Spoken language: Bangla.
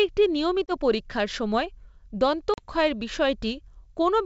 একটি নিয়মিত পরীক্ষার সময় দন্তক্ষয়ের বিষয়টি কোনও